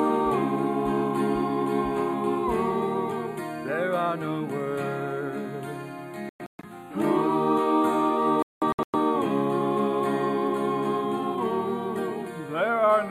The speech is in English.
there are no words. are